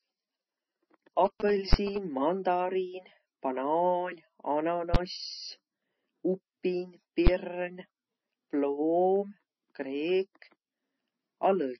Apõlsiin, mandariin, banaan, ananass, upin, pirn, pluum, kriik, alõtša,